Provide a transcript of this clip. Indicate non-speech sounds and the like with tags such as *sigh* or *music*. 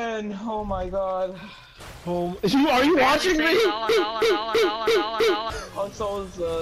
Ken. Oh my god. Oh, *laughs* you, are you watching me? All our Also, Soul is a